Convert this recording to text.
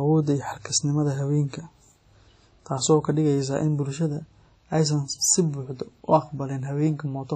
awoodda iyo xilkasnimada haweenka, taasoo ka dhigaysa in bulshada aysan si buuxda u aqbalin haweenka mooto